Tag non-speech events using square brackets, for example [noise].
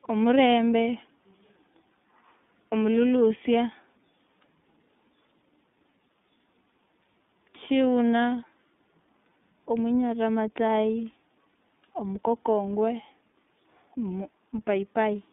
omurembe, omululusia, [unintelligible] omunyaliramatsayi, omukongwe, mu- mupaipai.